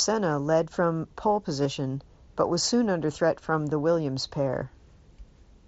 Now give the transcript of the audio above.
Senna led from pole position but was soon under threat from the Williams pair.